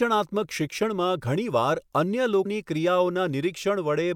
નિરીક્ષણાત્મક શિક્ષણમાં ઘણીવાર અન્ય લોકોની ક્રિયાઓના નિરીક્ષણ વડે